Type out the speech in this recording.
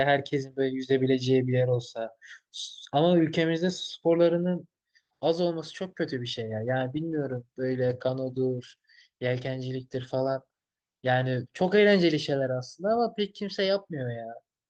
herkesin böyle yüzebileceği bir yer olsa. S- Ama ülkemizde su sporlarının az olması çok kötü bir şey ya. Yani bilmiyorum böyle kanodur, yelkenciliktir falan. Yani çok eğlenceli şeyler aslında ama pek kimse yapmıyor ya.